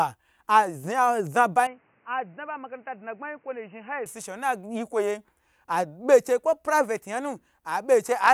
a zha zabayi adna ba maranta dnagbayi nkwonu zhni highe institushon n na yiye abe cheyi ko provite yanu abeche